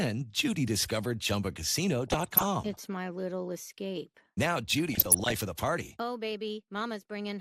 Then Judy discovered chumbacasino.com. It's my little escape. Now Judy's the life of the party. Oh, baby, Mama's bringing